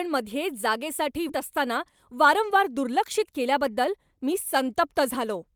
रेस्टॉरंटमध्ये जागेसाठी असताना, वारंवार दुर्लक्षित केल्याबद्दल मी संतप्त झालो.